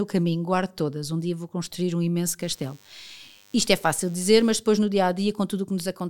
caminho, guardo todas. Um dia vou construir um imenso castelo. Isto é fácil dizer, mas depois no dia a dia, com tudo o que nos